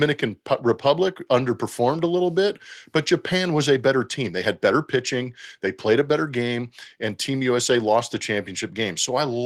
Dominican Republic underperformed a little bit, but Japan was a better team. They had better pitching, they played a better game, and Team USA lost the championship game. So I